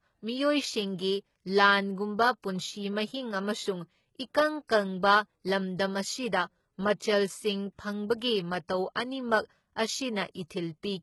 ꯃꯤꯑꯣꯏꯁꯤꯡꯒꯤ ꯂꯥꯟꯒꯨꯝꯕ ꯄꯨꯟꯁꯤ ꯃꯍꯤꯡ ꯑꯃꯁꯨꯡ ꯏꯀꯪ ꯀꯪꯕ ꯂꯝꯗꯝ ꯑꯁꯤꯗ ꯃꯆꯜꯁꯤꯡ ꯐꯪꯕꯒꯤ ꯃꯇꯧ ꯑꯅꯤꯃꯛ ꯑꯁꯤꯅ ꯏꯊꯤꯜ